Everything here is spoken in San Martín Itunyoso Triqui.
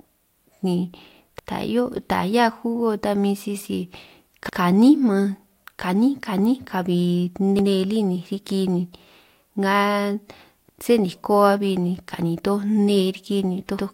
ni, ta 'hio' ta 'hia jugo ta min sisi kanin man kanin kani kabi nne lí 'ninj riki ni nga sé niko abi ni ka'nin toj nnee riki ni toj